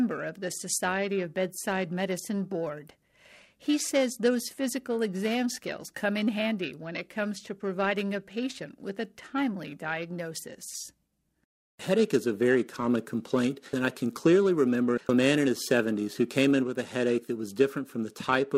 member of the Society of Bedside Medicine Board. He says those physical exam skills come in handy when it comes to providing a patient with a timely diagnosis. Headache is a very common complaint, and I can clearly remember a man in his 70s who came in with a headache that was different from the type